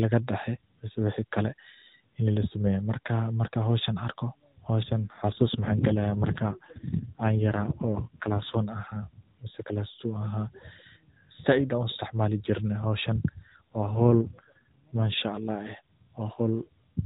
labaxe mase waxi kale lasameyo marka, markan hoshan arko xasus maxaan gala marka an yara oo class one aha mase glass two ahay, waa hol mashaallah eh, waa hol